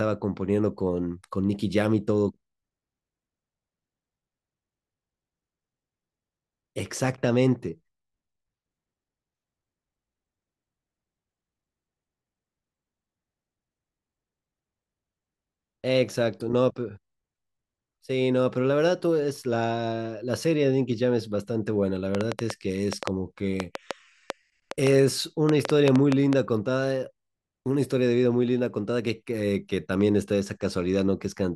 estaba componiendo con, con Nicky Jam y todo. Exactamente, exacto, no, pe- sí, no, pero la verdad tú es la, la serie de Nicky Jam es bastante buena, la verdad es que es como que es una historia muy linda contada, una historia de vida muy linda contada que, que, que también está esa casualidad, ¿no? Que es